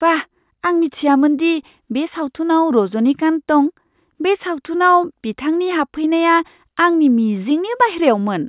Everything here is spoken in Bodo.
बाह! आं मिथियामोन दि बे सावथुनाव रजनीकान्त दं। बे सावथुनाव बिथांनि हाबफैनाया आंनि मिजिंनि बायह्रायावमोन!